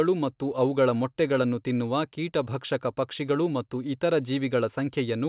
ಮತ್ತು ಅವುಗಳ ಮೊಟ್ಟೆಗಳನ್ನು ತಿನ್ನುವ ಕೀಟಭಕ್ಷಕ ಪಕ್ಷಿಗಳು ಮತ್ತು ಇತರ ಜೀವಿಗಳ ಸಂಖ್ಯೆಯನ್ನು